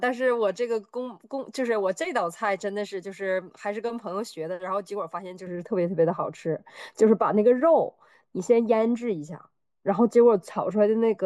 但是我这个公公就是我这道菜真的是就是还是跟朋友学的，然后结果发现就是特别特别的好吃，就是把那个肉你先腌制一下，然后结果炒出来的那